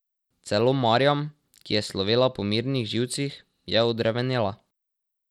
Celo Marjam, ki je slovela po mirnih živcih, je odrevenela.